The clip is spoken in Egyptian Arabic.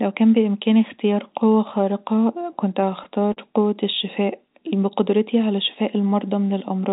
لو كان بإمكاني اختيار قوه خارقه كنت هختار قوة الشفاء بقدرتي علي شفاء المرضي من الأمراض